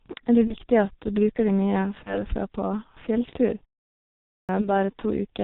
er det viktig at jeg bruker de mye jeg skal på fjelltur bare to uker.